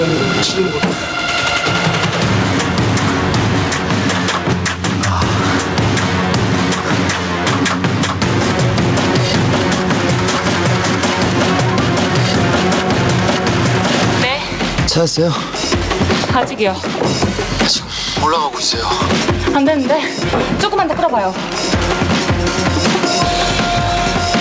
그런 치료보다 네, 찾았어요? 아직이요. 지금 올라가고 있어요. 안 되는데 조금만 더 끌어봐요.